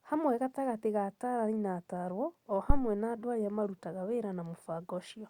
Hamwe gatagatĩ ka ataranĩ na atarwo o hamwe na andũ arĩa marutaga wĩra na mũbango ũcio.